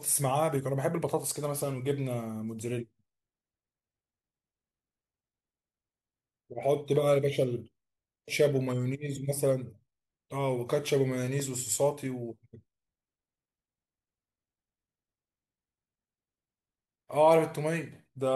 بطاطس معاه بيكون انا بحب البطاطس كده مثلا وجبنه موتزاريلا واحط بقى يا باشا الكاتشب ومايونيز مثلا اه وكاتشب ومايونيز وصوصاتي و... اه عارف التوميه ده